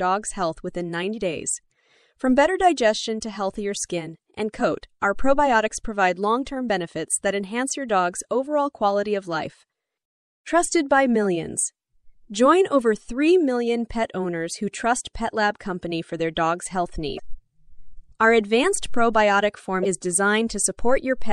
dog's health within 90 days. From better digestion to healthier skin and coat, our probiotics provide long term benefits that enhance your dog's overall quality of life. Trusted by millions, Join over 3 million pet owners who trust PetLab Company for their dog's health needs. Our advanced probiotic formula is designed to support your pet's